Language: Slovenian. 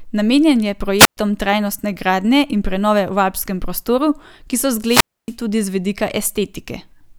Namenjen je projektom trajnostne gradnje in prenove v alpskem prostoru, ki so tudi z vidika estetike.